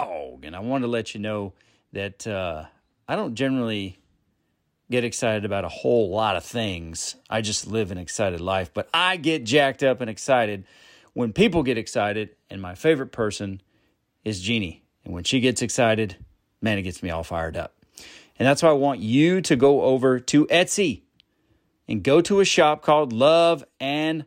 Dog. And I want to let you know that uh, I don't generally get excited about a whole lot of things. I just live an excited life, but I get jacked up and excited when people get excited, and my favorite person is Jeannie. And when she gets excited, man, it gets me all fired up. And that's why I want you to go over to Etsy and go to a shop called Love and